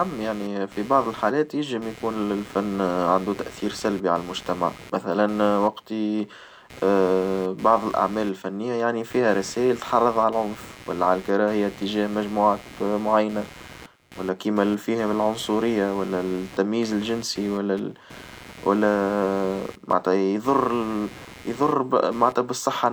يعني في بعض الحالات يجم يكون الفن عنده تأثير سلبي على المجتمع، مثلا وقتي بعض الأعمال الفنية يعني فيها رسائل تحرض على العنف والا على الجراية اتجاه مجموعة معينة والا كيما الفيها العنصرية ولا التمييز الجنسي والا معنتها يظر معنتها يظر بالصحة